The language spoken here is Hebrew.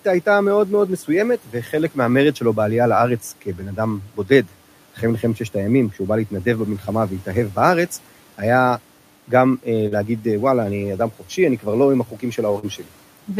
איתה הייתה מאוד מאוד מסוימת, וחלק מהמרד שלו בעלייה לארץ כבן אדם בודד, אחרי מלחמת ששת הימים, כשהוא בא להתנדב במלחמה והתאהב בארץ, היה גם אה, להגיד, וואלה, אני אדם חופשי, אני כבר לא עם החוקים של ההורים שלי.